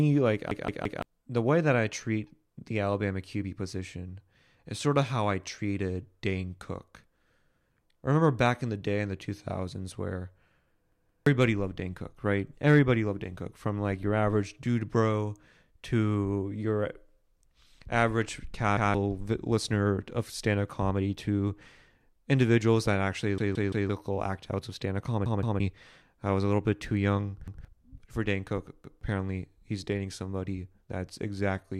me, like I'm the way that I treat the Alabama QB position is sort of how I treated Dane Cook. I remember back in the day in the 2000s where everybody loved Dane Cook, right? Everybody loved Dane Cook from like your average dude bro to your average casual listener of stand up comedy to individuals that actually liked physical act outs of stand up comedy. For me, I was a little bit too young for Dane Cook, but apparently he's dating somebody that's exactly